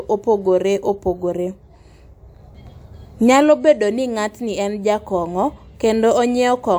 mopogore opogore. Nyalo bedo ni ng'atni en jakongo' kendo onyiewo